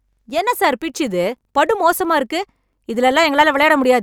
என்ன sir pitch இது? படுமோசமா இருக்கு. இதுல எல்லாம் எங்களால விளையாட முடியாது.